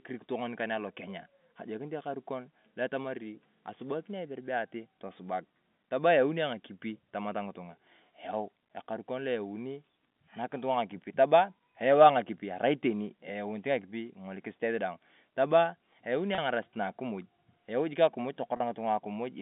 ng’oni kane alokenya. Kajokinit ayong ekarikon lo etamarii asubakini ayong ibere bee atii, tosubak. Ayauni ayong ng'akipi tomataa ng'itung'a yau, ekarikon lo ayaun ng'akipi tomataa ng'itung'a, ayau ayong ng'akipi arai iteni eyaunit ng'akipi king'olik ees daang. Tamaa ayaun ang’arasit na akimuj, ayau jik akimuj tokora ng'itung'a akimuj